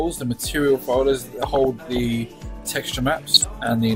the material folders that hold the texture maps and the